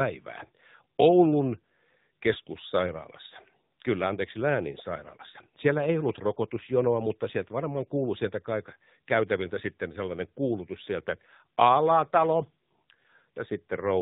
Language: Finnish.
päivää. Oulun keskussairaalassa. Kyllä, anteeksi, läänin sairaalassa. Siellä ei ollut rokotusjonoa, mutta sieltä varmaan kuului sieltä kaik- käytäviltä sitten sellainen kuulutus sieltä, että alatalo. Ja sitten rouva